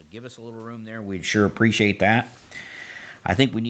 give us a little room there. We'd sure appreciate that. I think we need